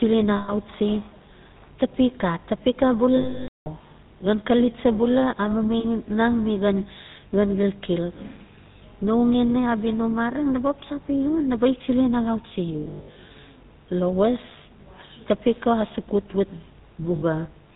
ichilen axauchi, tabeka, tabeka bula xan xali cha bula a mamainang mi xan xan xilxil nawe u xani abia no mareng naba xap chapi u, naba-chilen axacuhi lowes tabeka asuk watwat buxa